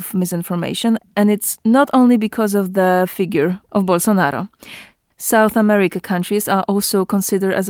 misinformation, and it's not only because of the figure of Bolsonaro. South America countries are also considered as